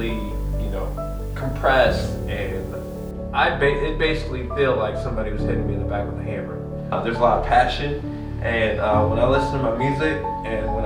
you know, compress, and I ba it basically feel like somebody was hitting me in the back with a hammer. Uh, there's a lot of passion, and uh, when I listen to my music and when